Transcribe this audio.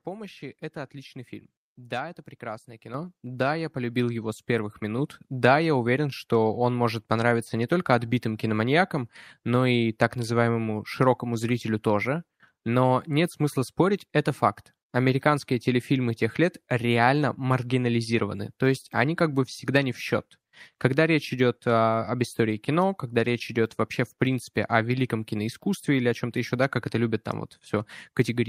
помощи» — это отличный фильм. Да, это прекрасное кино. Да, я полюбил его с первых минут. Да, я уверен, что он может понравиться не только отбитым киноманьякам, но и так называемому широкому зрителю тоже. Но нет смысла спорить, это факт. Американские телефильмы тех лет реально маргинализированы, то есть они как бы всегда не в счет. Когда речь идет а, об истории кино, когда речь идет вообще в принципе о великом киноискусстве или о чем-то еще, да, как это любят там вот все